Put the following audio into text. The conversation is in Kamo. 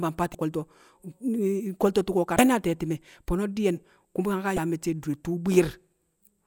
nfa̱ti̱ kwo̱lto̱ bo̱ko̱ ko̱ ka̱l kwelte a̱ teti̱me ko̱ fo̱ no̱ di̱i̱yen nyi̱ ma̱chi̱nka̱ ya̱a̱ meche du̱re tu̱u̱ bwi̱i̱r